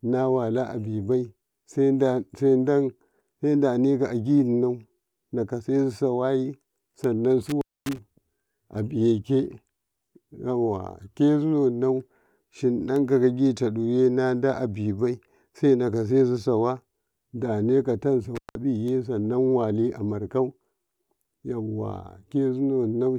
nawala bib sedane ko ajino nakasesu sawa a ye sanan su ayake yawa kezineno hin ɗaka ajitaye nada'abib senakasesu sawa daneko ta seko sanan wali amarako yawa kezineno